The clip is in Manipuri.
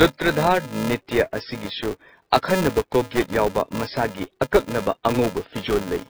ꯁꯨꯇ꯭ꯔꯙꯔ ꯅ꯭ꯔꯤꯇ꯭ꯌ ꯑꯁꯤꯒꯤꯁꯨ ꯑꯈꯟꯅꯕ ꯀꯣꯛꯌꯦꯠ ꯌꯥꯎꯕ ꯃꯁꯥꯒꯤ ꯑꯀꯛꯅꯕ ꯑꯉꯧꯕ ꯐꯤꯖꯣꯜ ꯂꯩ꯫